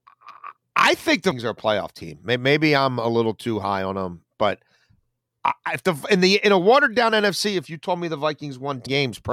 I think the Vikings are a playoff team. Maybe I'm a little too high on them, but I, if the in the in a watered down NFC, if you told me the Vikings won games,